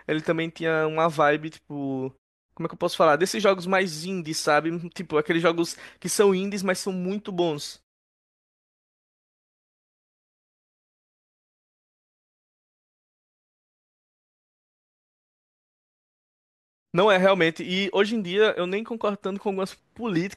ele também tinha uma vibe, tipo. Como é que eu posso falar? Desses jogos mais indies, sabe? Tipo, aqueles jogos que são indies, mas são muito bons. Não é realmente. E hoje em dia eu nem concordo tanto com algumas políticas